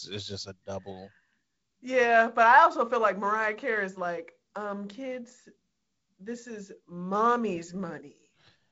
it's just a double. Yeah, but I also feel like Mariah Carey is like, um, kids, this is mommy's money.